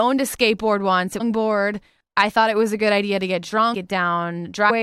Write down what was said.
owned a skateboard once, it longboard. I thought it was a good idea to get drunk it down driveways